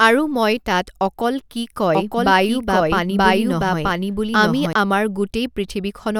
আৰু মই তাত অকল কি কয় বায়ু বা পানী বুলি নহয় আমি আমাৰ গোটেই পৃথিৱীখনক